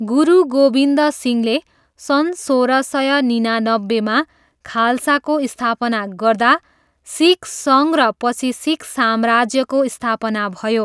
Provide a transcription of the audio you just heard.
गुरु गोबिन्द सिंहले सन् सोह्र सय निनानब्बेमा खाल्साको स्थापना गर्दा सिख सङ्घ र पछि सिख साम्राज्यको स्थापना भयो।